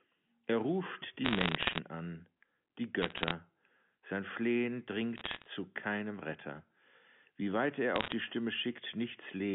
Er ruft die Menschen an, die Götter, sein Flehen dringt zu keinem Retter. Wie weit er auch die Stimme schickt, nichts